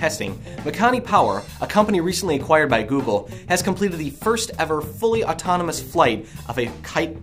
testing, Makani Power, a company recently acquired by Google, has completed the first ever fully autonomous flight of a kite